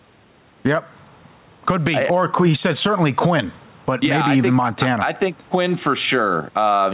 Yep, could be. I, or he said certainly Quinn but yeah, maybe I even think, Montana. I think Quinn for sure. Uh,